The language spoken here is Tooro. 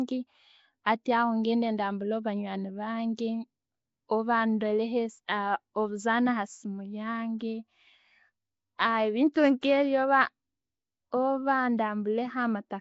Hati aho, ngenda ndamburaho banywani bange, orba ndoreho obuzaano hasiimu yange. Ebintu nkebyo, orba ndambureho amataaka